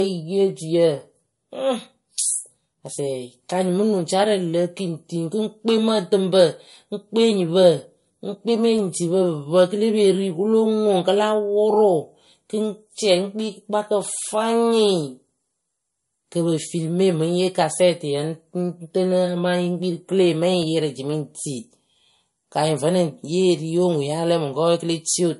yee otuiyǝ asɛ kanyɩŋ mɨ nuŋcaarǝ lǝ kiŋtiŋ kɨŋ kpe mǝtɨŋpǝ ŋ kpe enyipǝ ŋ kpe menyicipǝ pɨ pǝ kɨle pe ri kɨlo ŋuŋ kɨla wʊrʊ kɨ ŋ cɛ ŋ kpii kɨkpakǝ fwanyɩŋ kɨ pɨ filɨme mɨ ŋ yee kasɛtɩ ŋ tɨnɨ amaa ŋ kpii rɨ kɨleyǝ mɨŋ yɩrɩ jimɨŋji kanyiŋ vǝnɨŋ yeeri yoŋuŋ yaalɛ mɨŋkɔwe kɨ le ci